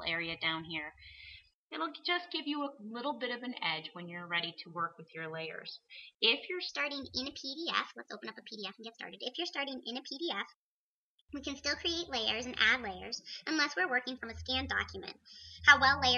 area down here. It'll just give you a little bit of an edge when you're ready to work with your layers. If you're starting in a PDF, let's open up a PDF and get started. If you're starting in a PDF, we can still create layers and add layers unless we're working from a scanned document. How well layers